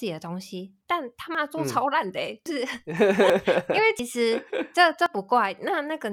己的东西，但她妈做超烂的，就是 因为其实这这不怪那那个